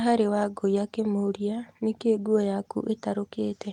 harĩ Wangũi akĩmũũria, "Nĩ kĩĩ nguo yaku ĩtarũkĩte?"